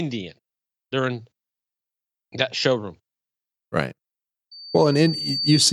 Indian. They're in that showroom. Right. Well, and in, you see